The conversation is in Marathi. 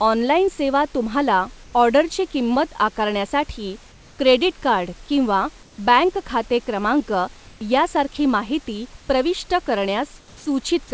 ऑनलाइन सेवा तुम्हाला ऑर्डरची किंमत आकारण्यासाठी क्रेडिट कार्ड किंवा बँक खाते क्रमांक यासारखी माहिती प्रविष्ट करण्यास सूचित